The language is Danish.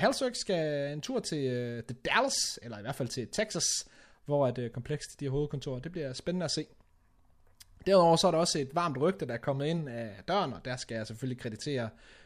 Halsøk skal en tur til uh, øh, The Dallas, eller i hvert fald til Texas, hvor at, det øh, komplekst de hovedkontorer. Det bliver spændende at se. Derudover så er der også et varmt rygte, der er kommet ind af døren, og der skal jeg selvfølgelig kreditere